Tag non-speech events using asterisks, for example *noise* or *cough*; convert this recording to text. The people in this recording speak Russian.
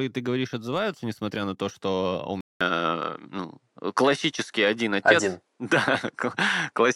ты говоришь, отзываются, несмотря на то, что у меня ну, классический один отец. Один. *laughs* Да,